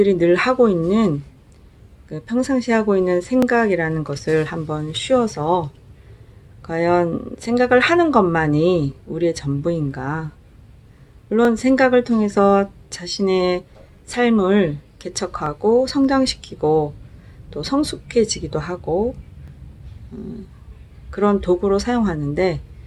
늘 하고 있는 그 평상시 하고 있는 생각이라는 것을 한번 쉬어서 과연 생각을 하는 것만이 우리의 전부인가? 물론 생각을 통해서 자신의 삶을 개척하고 성장시키고 또 성숙해지기도 하고 어, 그런 도구로 사용하는데